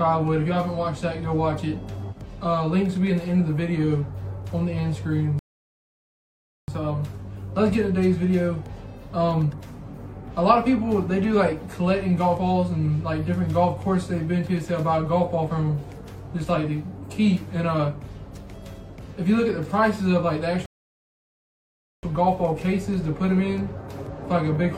wood. If you haven't watched that, go watch it. Uh, links will be in the end of the video on the end screen. So um, let's get today's video. Um, a lot of people, they do like collecting golf balls and like different golf courses they've been to. So they buy a golf ball from them, just like to keep. And uh, if you look at the prices of like the actual golf ball cases to put them in, like a big